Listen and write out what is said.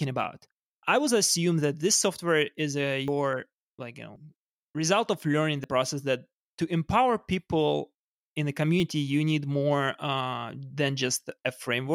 about i was assumed that this software is a, uh, your like you um, know result of learning the process that to empower people in the community you need more uh, than just a framework